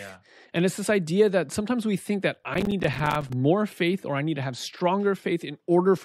Yeah. And it's this idea that sometimes we think that I need to have more faith or I need to have stronger faith in order for